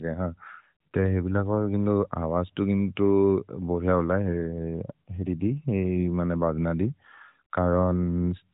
थके, हान्। ते हे बिलग् होइ, गिन्दो अवस् तु गिन्तो बोर्हौ लै हेरि दि, हेइ मने भज्न दि, करोन्